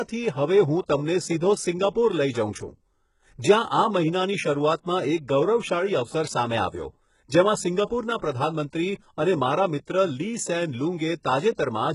હવે હું તમને સીધો સિંગાપુર લઈ જઉં છું જ્યાં આ મહિનાની શરૂઆતમાં એક ગૌરવશાળી અવસર સામે આવ્યો, જેમાં સિંગાપુરના પ્રધાનમંત્રી અને મારા મિત્ર લી સેન લુંગે તાજેતરમાં